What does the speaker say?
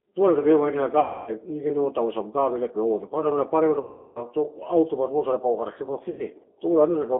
tuala tape io waidia gave waisagu ini kain torola elai pe onu. Paparataim paparemai taupe au taupe rorosa paua kee torola anua tadika